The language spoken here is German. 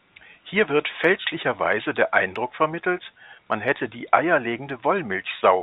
Hier wird fälschlicherweise der Eindruck vermittelt, man hätte die eierlegende Wollmilchsau